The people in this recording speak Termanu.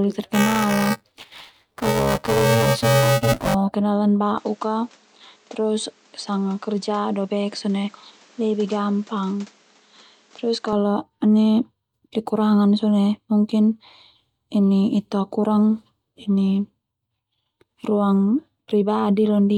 terkenal a kalo kelebihan sone mungkin o kenelan bauk a terus sanga kerja do bek sone lebih gampang. Terus Kalo kekurangan sone mungkin Ita kurang ruang pribadi